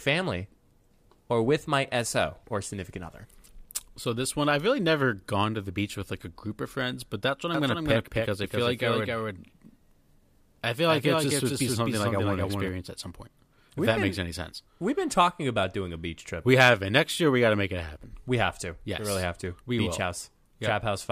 family? Or with my SO or significant other? So this one, I've really never gone to the beach with like a group of friends, but that's what I'm gonna pick because I feel like I would. I feel like it just would be something like I want to experience at some point. If we've that been, makes any sense. We've been talking about doing a beach trip. We have, and next year we got to make it happen. We have to. Yes, we really have to. We beach will. house, trap house